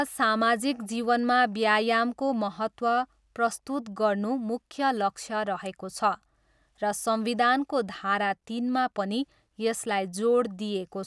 सामाजिक जीवनमा व्यायामको महत्त्व प्रस्तुत गर्नु मुख्य लक्ष्य रहेको छ र संविधानको धारा तिनमा पनि यसलाई जोड दिइएको